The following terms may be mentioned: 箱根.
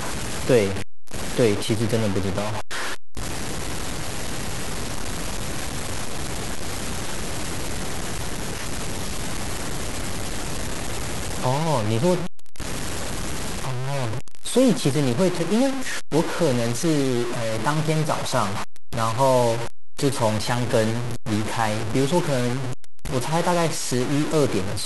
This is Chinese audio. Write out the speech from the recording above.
对对，其实真的不知道。哦，你说哦，所以其实你会推，因为我可能是诶、呃当天早上，然后就从箱根离开，比如说可能我猜大概十一二点的时